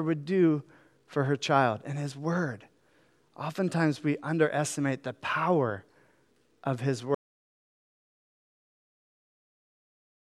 would do for her child and his word. Oftentimes we underestimate the power of his